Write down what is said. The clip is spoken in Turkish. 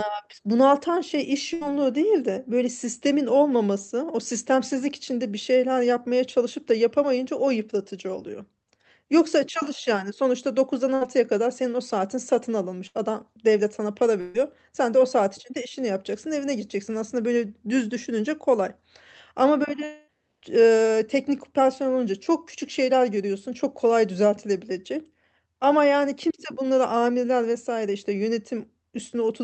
bunaltan şey iş yoğunluğu değil de böyle sistemin olmaması, o sistemsizlik içinde bir şeyler yapmaya çalışıp da yapamayınca o yıpratıcı oluyor. Yoksa çalış yani. Sonuçta dokuzdan altıya kadar senin o saatin satın alınmış. Adam devlet sana para veriyor. Sen de o saat içinde işini yapacaksın, evine gideceksin. Aslında böyle düz düşününce kolay. Ama böyle e, teknik personel olunca çok küçük şeyler görüyorsun. Çok kolay düzeltilebilecek. Ama yani kimse bunları amirler vesaire işte yönetim üstüne oturup